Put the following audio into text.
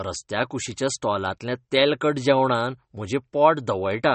रस्त्याकुशीच्या स्टॉलांतल्या तेलकट जेवणान म्हजें पोट धवळटा.